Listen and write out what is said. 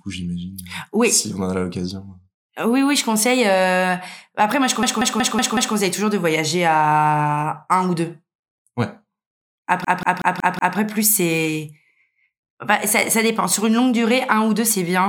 coup, j'imagine. Euh, oui. Si on en a l'occasion. Oui, oui, je conseille. Après, moi, je conseille toujours de voyager à un ou deux. Ouais. Après, plus c'est. Bah, ça, dépend. Sur une longue durée, un ou deux, c'est bien.